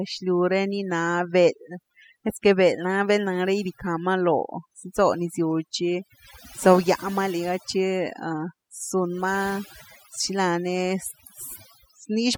gexlyw re ni na beld, esque beld na velna gidicka ma loo zitzo nezgyw tchi, zawgya ma liga tchi zun ma xila ni znix